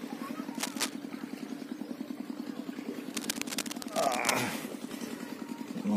ah. mau